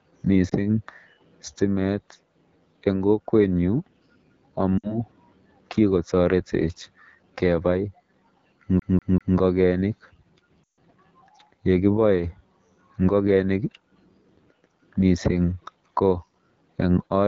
missing stimet en kokwenyuny amun kikotoretech kebai ingokenik, yekiboe ingokenik kii missing ko en